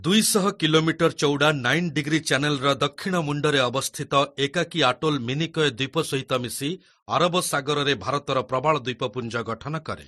ଦୁଇଶହ କିଲୋମିଟର୍ ଚଉଡ଼ା nine degree ଚ୍ୟାନେଲ୍‍ର ଦକ୍ଷିଣ ମୁଣ୍ଡରେ ଅବସ୍ଥିତ ଏକାକୀ ଆଟୋଲ୍ ମିନିକୟ ଦ୍ଵୀପ ସହିତ ମିଶି ଆରବ ସାଗରରେ ଭାରତର ପ୍ରବାଳ ଦ୍ଵୀପପୁଞ୍ଜ ଗଠନ କରେ।